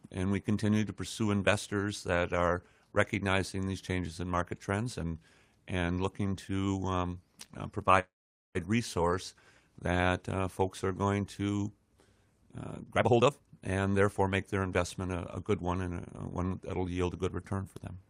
and we continue to pursue investors that are recognizing these changes in market trends and and looking to um, uh, provide resource that uh, folks are going to uh, grab a hold of and therefore make their investment a, a good one and a, a one that'll yield a good return for them.